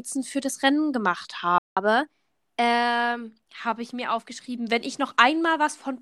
für das Rennen gemacht habe, ähm, habe ich mir aufgeschrieben, wenn ich noch einmal was von